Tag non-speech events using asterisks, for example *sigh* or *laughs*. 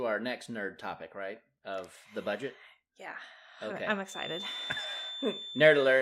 our next nerd topic, right? Of the budget. Yeah. Okay. I'm excited. *laughs* Nerd alert.